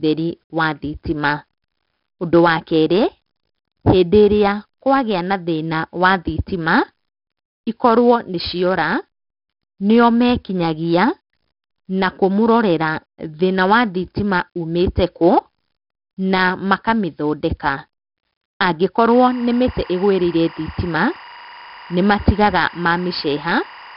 ũtheri wa thitima. Ũndũ wa kerĩ, hĩndĩ ĩrĩa kwagĩa na thĩna wa thitima, ikorwo nĩ ciora, nĩo mekinyagia na kũmũrorera thĩna wa thitima umĩte kũ, na makamĩthondeka. Angĩkorwo nĩ mĩtĩ ĩgũĩrĩire thitima, nĩ matigaga mamĩceha